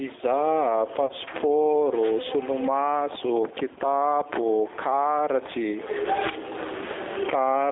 Vizà a, Pasipôro, Solomaso, Kitapo, Karatry, Karta